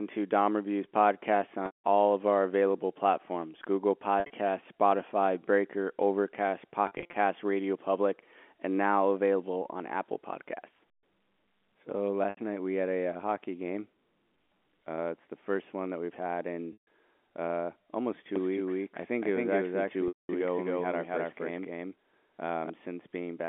to Dom Reviews podcasts on all of our available platforms Google Podcasts, Spotify, Breaker, Overcast, Pocket Cast, Radio Public, and now available on Apple Podcasts. So, last night we had a, uh, hockey game. Uh, it's the first one that we've had in uh, almost two weeks. I think it was actually two ago when we had our first game um, since being back